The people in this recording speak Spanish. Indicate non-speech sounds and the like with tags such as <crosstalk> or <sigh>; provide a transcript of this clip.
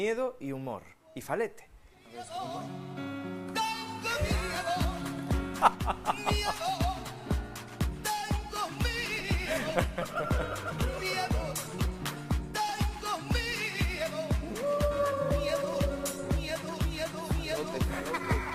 Miedo y humor. Y falete. <laughs>